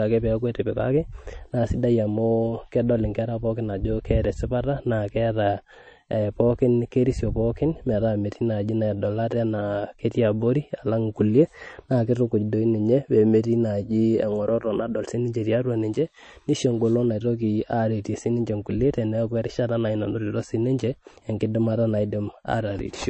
ake peeku etipikaki naa isidai amuu kedol inkera pookin ajo keeta esipata naa keeta pookin kerisio pookin metaa metii nai naadol ate ajo ketii abori alang' inkuliek naa kitukuj doi ninye pemetii naaji eng'oroto nadol sinche tatua ninche nisho engolon naitoki aaretie sininche inkuliek teneeku erishata nai nanotito sinche enkidimata naidim ataretisho.